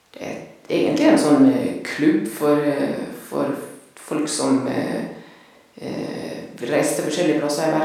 Et egentlig en sånn klubb for for ft folk som v reiser til forskjellige plasser i